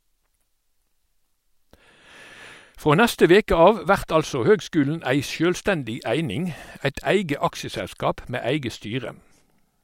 Frå neste veke av vert altså høgskulen ei sjølvstendig eining, eit eige aksjeselskap med eige styre.